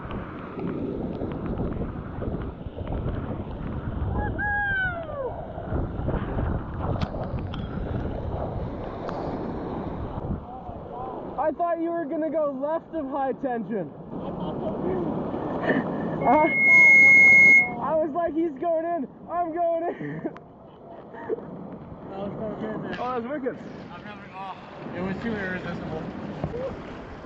we're gonna go left of high tension. Uh, I was like, he's going in, I'm going in. that was so good, man. Oh, that was wicked. i oh, it was too irresistible.